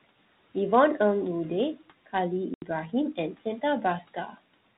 Yvonne Ng Uhde Khalil Ibrahim and Santha Bhaskar